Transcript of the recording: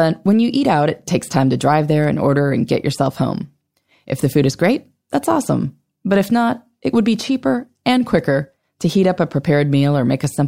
but when you eat out, it takes time to drive there and order and get yourself home. If the food is great, that's awesome. But if not, it would be cheaper and quicker to heat up a prepared meal or make a simple